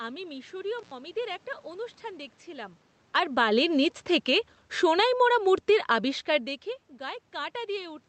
আমি মিশরীয় মমিদের একটা অনুষ্ঠান দেখছিলাম আর বালির নিচ থেকে সোনায় মোড়া মূর্তির আবিষ্কার দেখে গায়ে কাঁটা দিয়ে